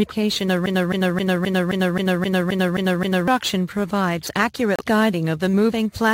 lubrication construction provides accurate guiding of the moving platen